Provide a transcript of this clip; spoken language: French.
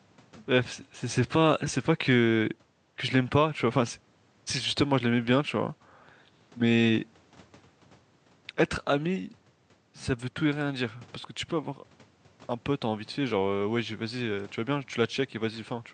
bref, c'est c'est c'est pas, c'est pas que, que je l'aime pas, tu vois. Enfin, c'est c'est justement, je l'aimais bien, tu vois. Mais être ami, ça veut tout et rien dire. Parce que tu peux avoir un pote en vite fait, genre, euh, ouais, j'ai- vas-y, euh, tu vas bien, tu la check et vas-y, fin, tu